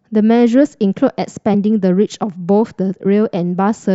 the measures include expanding the reach of both the rail and bus